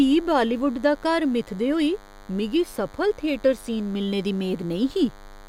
गी बालीवुड दा घर मिथदे होई मिगी सफल थिएटर सीन मिलने दी मेद नेईं ही।